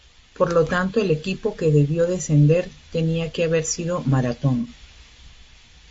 Por lo tanto el equipo que debió descender tenía que haber sido Marathón.